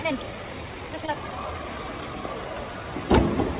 in. Wish me luck.